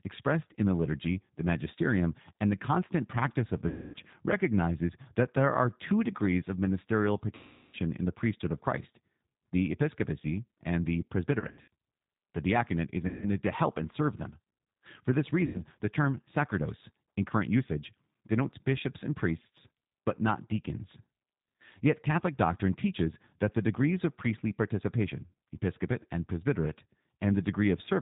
expressed in the liturgy, the magisterium, and the constant practice of the Church, recognizes that there are two degrees of ministerial participation in the priesthood of Christ the episcopacy and the presbyterate. The diaconate is intended to help and serve them. For this reason, the term sacerdos, in current usage, denotes bishops and priests, but not deacons. Yet Catholic doctrine teaches that the degrees of priestly participation, episcopate and presbyterate, and the degree of